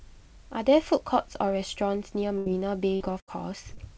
are there food courts or restaurants near Marina Bay Golf Course